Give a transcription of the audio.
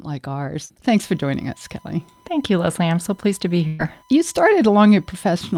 like ours. Thanks for joining us, Kelly. Thank you, Leslie. I'm so pleased to be here. You started along your professional